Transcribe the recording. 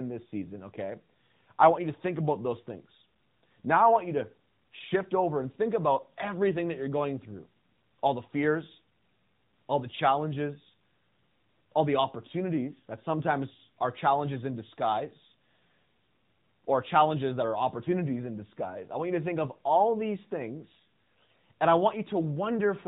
this season, okay? I want you to think about those things. Now I want you to shift over and think about everything that you're going through all the fears, all the challenges, all the opportunities that sometimes are challenges in disguise or challenges that are opportunities in disguise. I want you to think of all these things and I want you to wonder for